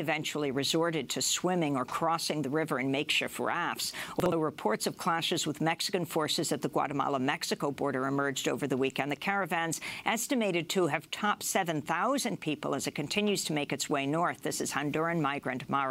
eventually resorted to swimming or crossing the river in makeshift rafts, although reports of clashes with Mexican forces at the Guatemala-Mexico border emerged over the weekend. The caravans, estimated to have topped 7,000 people as a continues to make its way north. This is Honduran migrant